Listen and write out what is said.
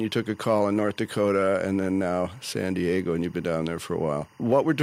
you took a call in North Dakota, and then now San Diego, and you've been down there for a while. What we're